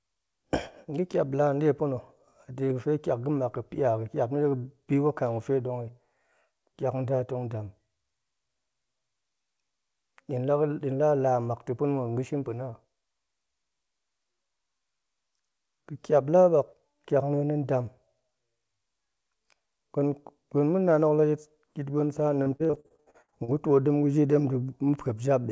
ga̱ ƙiap laa nɗe pa̱na̱ nde ga̱pe ƙiak ga̱ nmak ga̱ pia ga̱ ƙiap ni ɗe ga̱ bi wakam ga̱fe ɗong i, ƙiak nda tong dam, ɗin laga̱, ɗin la la mak ta̱ pa̱na̱, nin tong ga̱ shin pa̱na. ga̱ ƙiap la ɓak ƙiak niin en dam, gwen gwen ma̱ nan hok layit, yit gwen saan ɗem tei o, tong gu twoot nen gu ji i nda̱ ma̱ pop jap ɓe